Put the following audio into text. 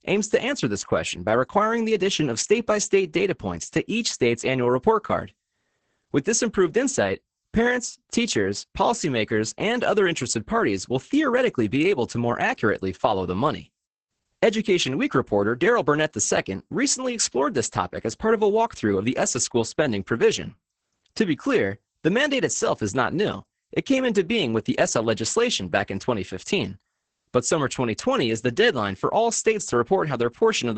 aims to answer this question by requiring the addition of state by state data points to each state's annual report card. With this improved insight, parents, teachers, policymakers, and other interested parties will theoretically be able to more accurately follow the money. Education Week reporter Daarel Burnette II recently explored this topic as part of a walkthrough of the ESSA school spending provision. To be clear, the mandate itself is not new. It came into being with the ESSA legislation back in 2015. But summer 2020 is the deadline for all states to report how their portion of the